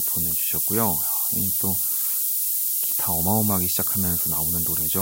보내주셨고요. 이 또 기타 어마어마하게 시작하면서 나오는 노래죠.